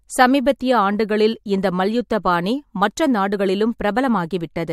சமீபத்திய ஆண்டுகளில் இந்த மல்யுத்த பாணி மற்ற நாடுகளிலும் பிரபலமாகிவிட்டது.